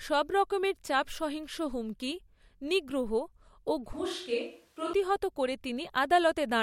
সবরকমের চাপ সহিংস হুমকি, নিগ্রহ ও ঘুষকে প্রতিহত করে তিনি আদালতে